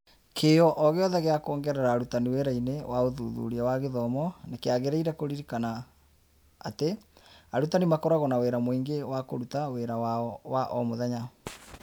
Kĩyo o gĩothe gĩa kwongerera arutani wĩra-inĩ wa ũthuthuria wa gĩthomo nĩ kĩagĩrĩire kũririkana atĩ arutani makoragwo na wĩra mũingĩ wa kũruta wĩra wao wa o mũthenya.